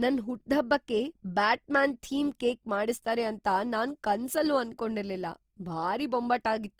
ನನ್ ಹುಟ್ದ್‌ಹಬ್ಬಕ್ಕೆ Batman theme cake ಮಾಡಿಸ್ತಾರೆ ಅಂತ ನಾನ್ ಕನ್ಸಲ್ಲೂ ಅನ್ಕೊಂಡಿರ್ಲಿಲ್ಲ, ಭಾರೀ ಬೊಂಬಾಟಾಗಿತ್ತದು!